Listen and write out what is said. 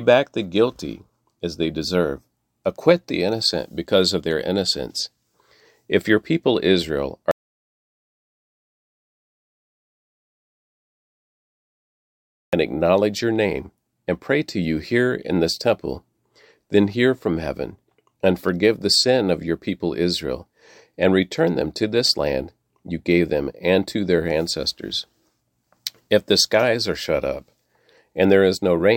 back the guilty as they deserve. Acquit the innocent because of their innocence. If your people Israel are and acknowledge your name and pray to you here in this temple, then hear from heaven and forgive the sin of your people Israel and return them to this land you gave them and to their ancestors. If the skies are shut up, and there is no rain,